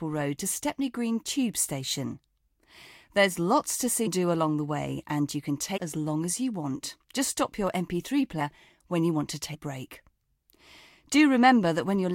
Road to Stepney Green Tube Station. There's lots to see do along the way, and you can take as long as you want. Just stop your MP3 player when you want to take a break. Do remember that when you're